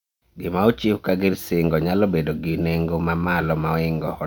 Gima ochiw ka gir singo nyalo bedo gi nengo ma malo moingo